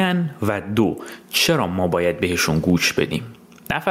و دو چرا ما باید بهشون گوش بدیم نفر